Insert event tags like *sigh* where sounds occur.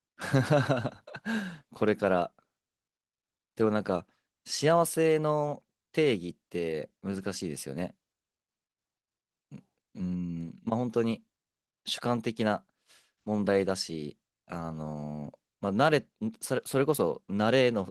*laughs* これからでもなんか、幸せの定義って難しいですよね。うん、まあ本当に主観的な問題だし、あのーまあ慣れ、それ、それこそ慣れの